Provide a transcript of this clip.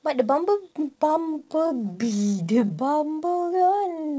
but the bumble bumblebee the bumble kan